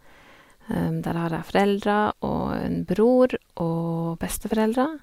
Der har jeg foreldre og en bror og besteforeldre.